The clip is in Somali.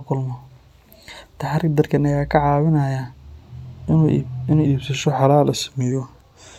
kulmo. Taxadarkan ayaa ka caawinaya inuu iibsasho xalaal ah sameeyo,